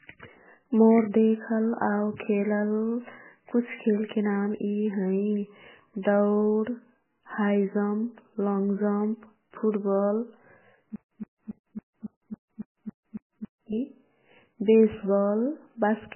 मोर् देखल आऊ खेलल कुछ खेलके नाम यी हैं। दौड, high jump, long jump, football, baseball, basket